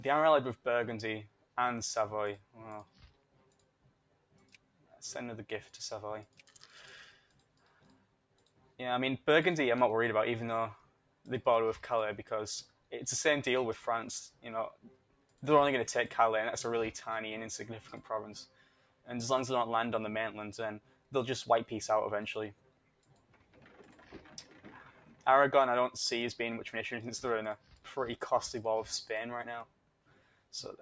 they are allied with Burgundy and Savoy. Well, send another gift to Savoy. Yeah, I mean Burgundy I'm not worried about even though they border with Calais because it's the same deal with France. You know, they're only going to take Calais, and that's a really tiny and insignificant province. And as long as they don't land on the mainland, then they'll just white peace out eventually. Aragon, I don't see as being much of an issue since they're in a pretty costly war with Spain right now. So